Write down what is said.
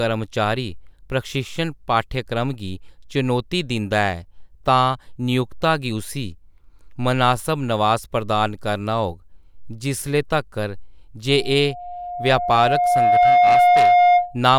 कर्मचारी प्रशिक्षण पाठ्यक्रम गी चनौती दिंदा ऐ तां नियोक्ता गी उस्सी मनासब नवास प्रदान करना होग जिसले तक्कर जे एह्‌‌ व्यापारक संगठन आस्तै